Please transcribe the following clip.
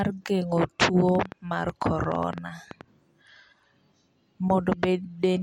geng'o tuo mar corona. Mondo dendi